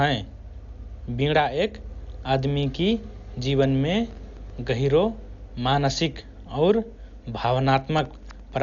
हएँ । वीणा एक आदमिकि जीवनमे गहिरो मानसिक और भावनात्मक